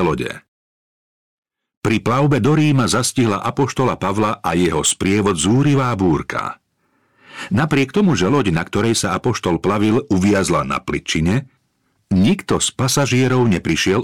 lode Pri plavbe do Ríma zastihla apoštola Pavla a jeho sprievod zúrivá búrka. Napriek tomu, že loď, na ktorej sa apoštol plavil, uviazla na pličine, nikto z pasažierov neprišiel